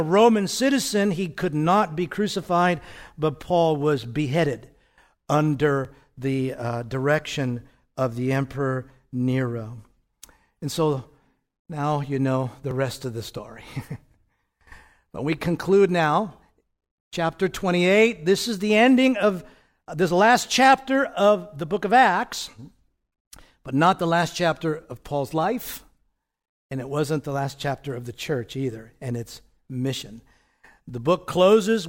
Roman citizen, he could not be crucified, but Paul was beheaded under the uh, direction of the emperor Nero. And so now you know the rest of the story. but we conclude now, chapter 28. This is the ending of uh, this last chapter of the book of Acts, but not the last chapter of Paul's life. And it wasn't the last chapter of the church either, and its mission. The book closes